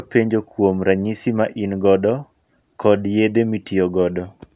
penjo kuom ranyisi ma in godo kod yedhe mitiyo godo.